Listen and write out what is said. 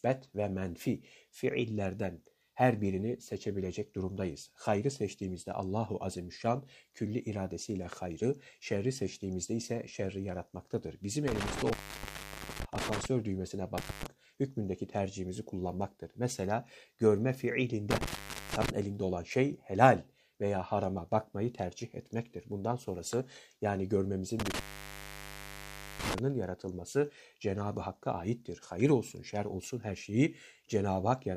müsbet ve menfi fiillerden, her birini seçebilecek durumdayız. Hayrı seçtiğimizde Allahu Azimüşşan külli iradesiyle hayrı, şerri seçtiğimizde ise şerri yaratmaktadır. Bizim asansör düğmesine basmak, hükmündeki tercihimizi kullanmaktır. Mesela görme fiilinde elinde olan şey helal veya harama bakmayı tercih etmektir. Bundan sonrası yani görmemizin şartlarının yaratılması Cenab-ı Hakk'a aittir. Hayır olsun, şer olsun her şeyi Cenab-ı Hak